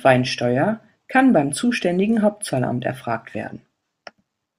Branntweinsteuer kann beim zuständigen Hauptzollamt erfragt werden.